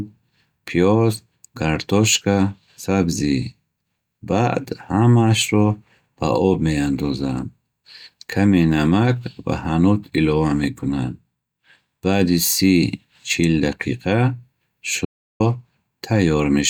пиёз, картошка, сабзӣ. Баъд ҳамаашро ба об меандозанд. Каме намак ва ҳанут илова мекунанд. Баъди си чил дақиқа шӯрбо тайёр